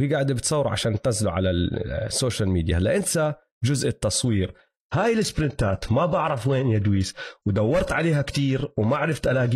وهي قاعدة بتصور عشان تنزله على السوشيال ميديا هلا انسى جزء التصوير هاي السبرنتات ما بعرف وين يا دويس ودورت عليها كتير وما عرفت